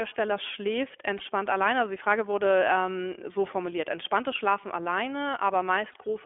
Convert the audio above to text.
Fragestellers schläft entspannt alleine. Also die Frage wurde ähm, so formuliert, entspannte Schlafen alleine, aber meist große